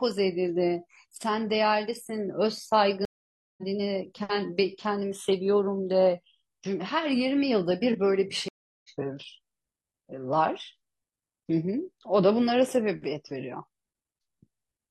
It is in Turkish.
empoze edildi. Sen değerlisin, öz saygın, kendini kend- be- kendimi seviyorum de. Cüm- Her 20 yılda bir böyle bir şey çıkarırlar. Hı hı. O da bunlara sebebiyet veriyor.